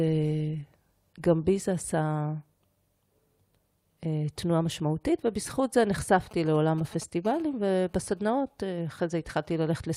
גם בי זה עשה... אה, תנועה משמעותית, ובזכות זה נחשפתי לעולם הפסטיבלים, ובסדנאות, אה, אחרי זה התחלתי ללכת